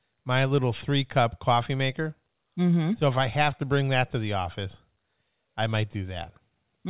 my little three cup coffee maker. Mm-hmm. So if I have to bring that to the office, I might do that.